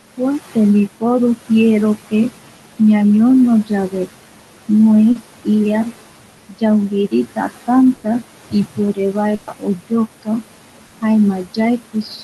Kua tembiporu jiero pe ñañono yave nues ia yaumbirita tanta ipuere vaera oyoka, jaema yaeki